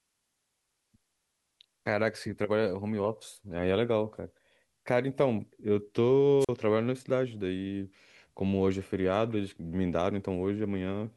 caraca, você trabalha home office. Aí é legal, cara. Cara, então, eu tô trabalhando na cidade, daí, como hoje é feriado, eles me daram, então hoje e amanhã